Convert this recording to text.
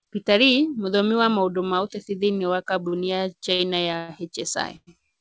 Peter Li, mũthomi wa maũndũ ma ũteti thĩinĩ wa kambuni ya China ya HSI.